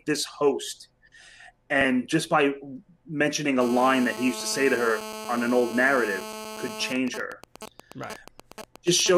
this host and just by mentioning a line that he used to say to her on an old narrative could change her. Right. Just show